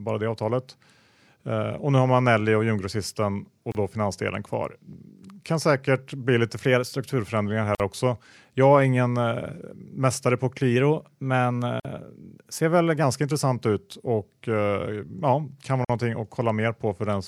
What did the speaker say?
bara det avtalet. Eh, och nu har man Nelly och Ljunggrossisten och då finansdelen kvar. Kan säkert bli lite fler strukturförändringar här också. Jag är ingen eh, mästare på Qliro, men eh, ser väl ganska intressant ut och ja, kan vara någonting att kolla mer på för den